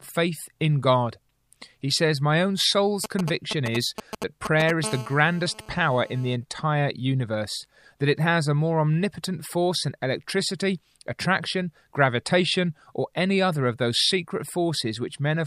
faith in God. He says, My own soul's conviction is that prayer is the grandest power in the entire universe, that it has a more omnipotent force than electricity, attraction, gravitation, or any other of those secret forces which men have